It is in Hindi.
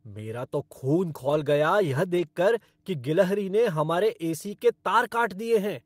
मेरा तो खून खौल गया यह देखकर की गिलहरी ने हमारे एसी के तार काट दिए हैं।